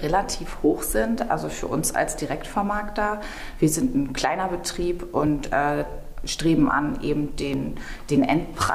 relativ hoch sind, also für uns als Direktvermarkter. Wir sind ein kleiner Betrieb und äh, streben an, eben den, den Endpreis,